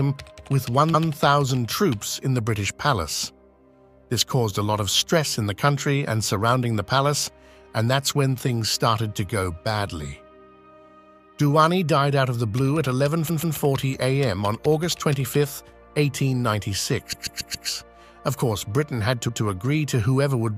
with 1,000 troops in the British palace. This caused a lot of stress in the country and surrounding the palace, and that's when things started to go badly. Thuwaini died out of the blue at 11.40 a.m. on August 25, 1896. Of course, Britain had to agree to whoever would